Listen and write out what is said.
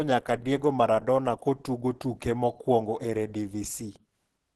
nyaka Diego Maradona kotugo tuke mokwongo Eredivisie.